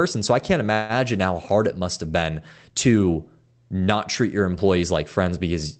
person. So I can't imagine how hard it must have been to not treat your employees like friends because